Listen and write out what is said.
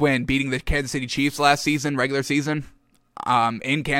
win? Beating the Kansas City Chiefs last season, regular season, um, in Kansas